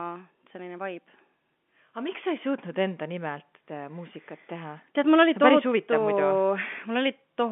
selline vibe aga miks sa ei suutnud enda nime alt äh, muusikat teha? tead, mul oli tohutu, mul oli